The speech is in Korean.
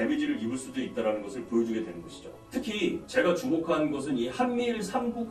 데미지를 입을 수도 있다는 것을 보여주게 되는 것이죠. 특히 제가 주목한 것은 이 한미일 3국